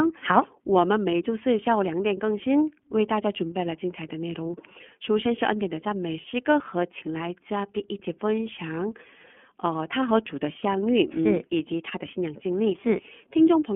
好，我们每周四下午两点更新，为大家准备了精彩的内容。首先是恩典的赞美诗歌，和请来嘉宾一起分享。呃，他和主的相遇是，以及他的信仰经历是。听众朋